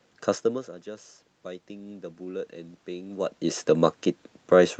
customers are just biting the bullet and paying what is the market price